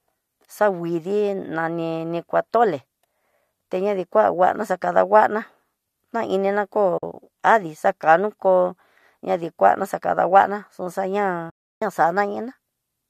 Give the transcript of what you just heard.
xanguidii nani ku atole teña ni kua nguana xakadanguana naina kó adi xakano ko ñadikuana xakanguana xunxaña ñaxana iná.